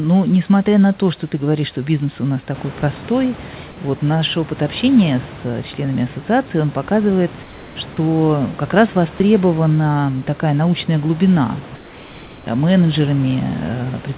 ну, несмотря на то, что ты говоришь, что бизнес у нас такой простой, вот наш опыт общения с э, членами ассоциации, он показывает, что как раз востребована такая научная глубина э, менеджерами, э,